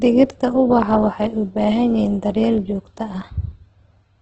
Dhirta ubaxa waxay u baahan yihiin daryeel joogto ah.